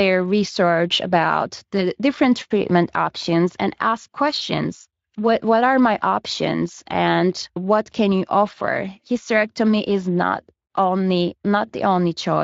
their research about the different treatment options and ask questions. What, what are my options and what can you offer? Hysterectomy is not only not the only